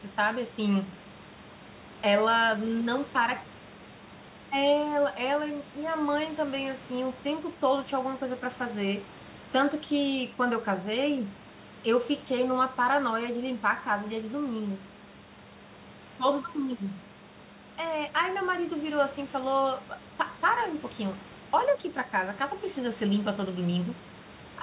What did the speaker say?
sabe? Assim, ela não para. Ela, ela e minha mãe também, assim, o tempo todo tinha alguma coisa pra fazer. Tanto que quando eu casei. Eu fiquei numa paranoia de limpar a casa dia de domingo. Todo domingo. É, aí meu marido virou assim e falou: "Pa- Para aí um pouquinho. Olha aqui pra casa. A casa precisa ser limpa todo domingo.